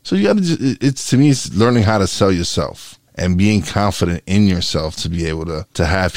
So you got to. It's to me, it's learning how to sell yourself and being confident in yourself to be able to to have